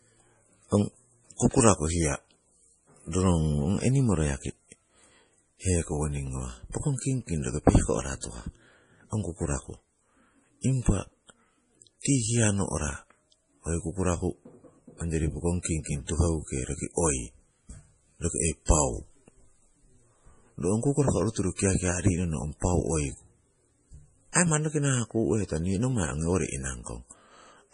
Ong kukuraku hiya, rorongungun enimoro yaki hekowoning ngowah, pokong kingking roki pehkohra tuhah ong kukuraku, impah tii hiya nohra hoi kukuraku ongyori poking kingking tuheukoni roki oi pau, ro ong kukuraku oritiru kiakia' ri'nono ong pau oiku, aii manni nahah kuu'hetong nii nommai ongi owori inangkong, ho